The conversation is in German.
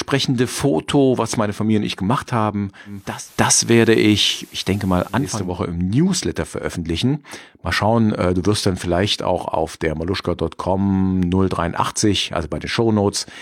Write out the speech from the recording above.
entsprechende Foto, was meine Familie und ich gemacht haben, das werde ich, ich denke mal, Anfang nächster Woche im Newsletter veröffentlichen. Mal schauen, äh, du wirst dann vielleicht auch auf der maluschka.com 083, also bei den Shownotes,